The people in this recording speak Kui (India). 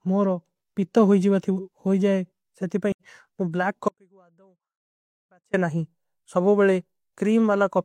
ମୋରୋ ପୀତା ହୋଈ ଜୀଵା ଥେଵାରୂ ହୋଈ ଜାଏ। ସେତି ପୈଂଗ ମୁଝେ ବ୍ଲାକ ନହୀଂ ସବୋ ବଡେ କ୍ରୀମ ଵାଲା।